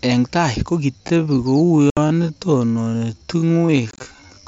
Eng tai kokitebi kouyo itononi tungwek